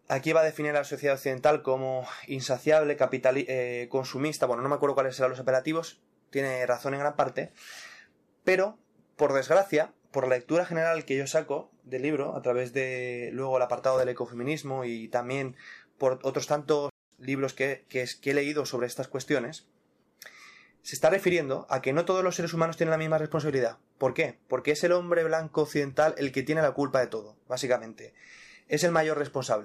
Aquí va a definir a la sociedad occidental como insaciable, capital, eh, consumista, bueno, no me acuerdo cuáles serán los apelativos, tiene razón en gran parte, pero, por desgracia, por la lectura general que yo saco del libro, a través de luego el apartado del ecofeminismo y también por otros tantos libros que, he leído sobre estas cuestiones, se está refiriendo a que no todos los seres humanos tienen la misma responsabilidad. ¿Por qué? Porque es el hombre blanco occidental el que tiene la culpa de todo, básicamente. Es el mayor responsable.